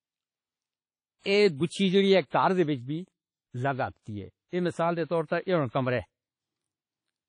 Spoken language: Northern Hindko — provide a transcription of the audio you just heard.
اے گُچھے جریے اک گھر دے بیچ وی لگ جاتی ہے۔ اک مثال دے طور تے ایہ کمرا